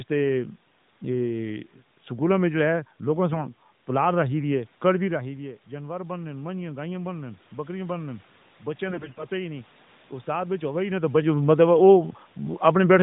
ایسے۔ سکول میں چلائے لوگوں سے بلا رہی ہے۔ کڑوی رہی ہے جانور بنے نہیں گائے بنے نہ بکری بنے بچے نے بھی پتا ہی نہیں۔ اُستاد بھی جب مطلب وو اپنے بیٹھے